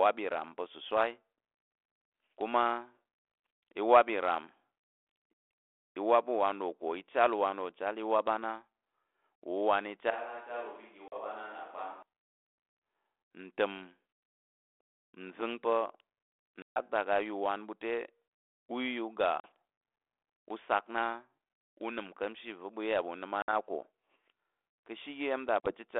nwap ìram pa̱ susai kuma iwap ìram, kuma i wap uwan wò ko i chal uwan wò chal i wap á na uwuwan chal na chal na kpa uva̱ i ga i wap á na kpa, ntəm nzəng pa̱ nɗaktak a ya ûwan ɓu te u iya u ga u sak u nəm nka̱mshi va̱ ɓu iya ɓu nəm á na ko, ka̱ ashe oga iya̱m ta chichat